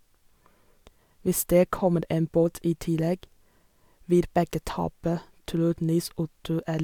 - Hvis det kommer en båt i tillegg, vil begge tape, tror Nils-Otto